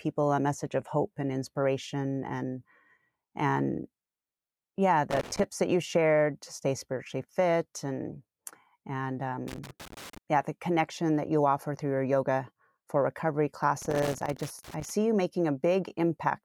people a message of hope and inspiration and and yeah, the tips that you shared to stay spiritually fit and and um, yeah, the connection that you offer through your yoga for recovery classes. I just I see you making a big impact